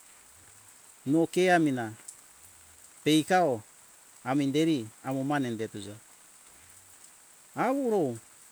no ke amina peikawo aminderi awo mane detuza awuro